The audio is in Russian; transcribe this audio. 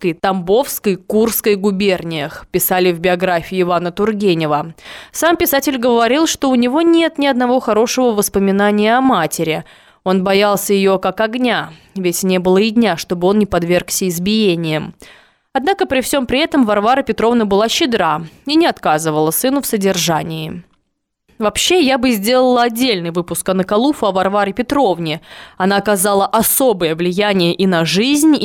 Тамбовской, Курской губерниях, писали в биографии Ивана Тургенева. Сам писатель говорил, что у него нет ни одного хорошего воспоминания о матери. Он боялся ее как огня ведь не было и дня, чтобы он не подвергся избиениям. Однако при всем при этом Варвара Петровна была щедра и не отказывала сыну в содержании. Вообще, я бы сделала отдельный выпуск Анакалуфа о Варваре Петровне. Она оказала особое влияние и на жизнь, и